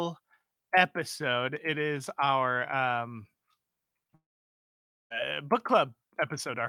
episode. It is our. Um, uh, book club episode, our